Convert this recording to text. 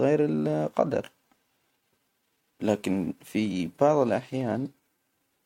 تغير القدر. لكن في بعض الأحيان.